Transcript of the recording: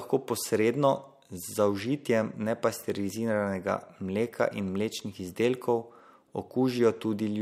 lahko posredno, z zaužitjem nepasteriziranega mleka in mlečnih izdelkov, okužijo tudi